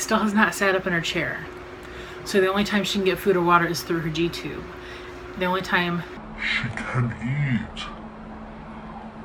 still has not sat up in her chair. So the only time she can get food or water is through her G tube. The only time she can eat,